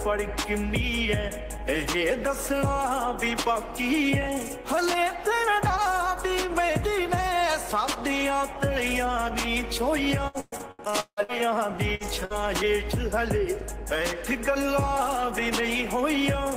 ਪਰ ਕਿੰਨੀ ਏ ਇਹ ਦੱਸਣਾ ਵੀ ਬਾਕੀ ਏ ਹਲੇ ਤੇਰਾ ਨਾ ਵੀ ਨੇ ਸਾਡੀਆਂ ਤਲੀਆਂ ਵੀ ਛੋਈਆਂ ਤਾਰਿਆਂ ਦੀ ਛਾਂ ਹੇਠ ਹਲੇ ਬੈਠ ਗੱਲਾਂ ਵੀ ਨਹੀਂ ਹੋਈਆਂ